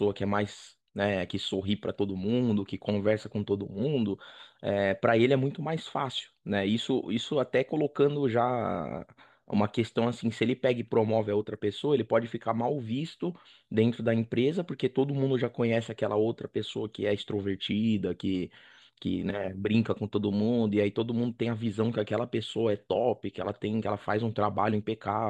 que é mais, né, que sorri pra todo mundo, que conversa com todo mundo, é, para ele é muito mais fácil, né? Isso, isso até colocando já uma questão assim, se ele pega e promove a outra pessoa, ele pode ficar mal visto dentro da empresa, porque todo mundo já conhece aquela outra pessoa que é extrovertida, que, né, brinca com todo mundo, e aí todo mundo tem a visão que aquela pessoa é top, que ela tem, que ela faz um trabalho impecável,